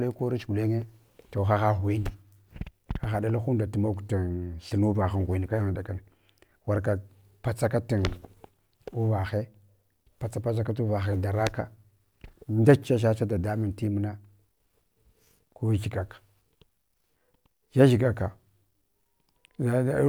tukorch gulenye to haha ghuen, hahad lahunda tumog ta thunuvah an ghuen ɗakana warka patsaka tin uvahe, patsa patsaka tuvahe daraka, nchucha hyahya dadamun tim na gugyga ka, gyagyigaka,